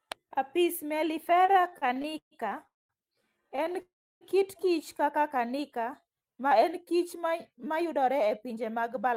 Apis mellifera carnica: En kit kich kaka Carnica, ma en kich ma yudore e pinje mag